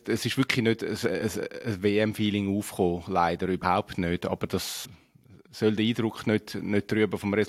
es ist wirklich nicht ein, ein, ein WM-Feeling aufgekommen, leider überhaupt nicht, aber das soll den Eindruck nicht, nicht drüber vom